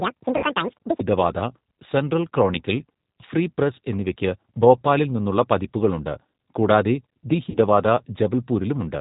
India, Hindustan Times, the Hitavada, Central Chronicle, Free Press എന്നിവയ്ക്ക് ഭോപ്പാലിൽ നിന്നുള്ള പതിപ്പുകൾ ഉണ്ട്, കൂടാതെ ദി ഹിതവാദ ജബൽപൂരിലും ഉണ്ട്.